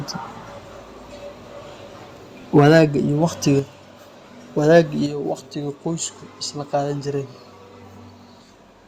wadaagga iyo waqtigii qoysku isla qaadan jireen.